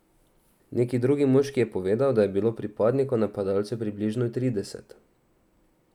Neki drug moški je povedal, da je bilo pripadnikov napadalcev približno trideset.